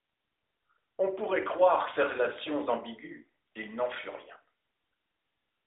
On pourrait croire ces relations ambiguës; il n'en fut rien.